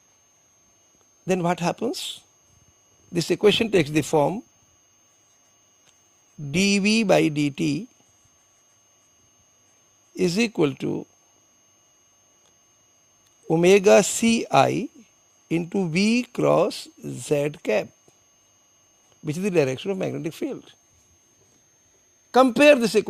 Then what happens? This equation takes the form dv by dt is equal to omega ci into v cross z cap which is the direction of magnetic field. Compare this